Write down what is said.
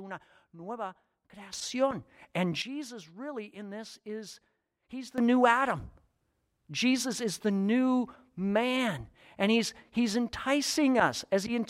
una nueva creación. And Jesus, really, in this, is He's the new Adam. Jesus is the new man. And he's, he's enticing us, as he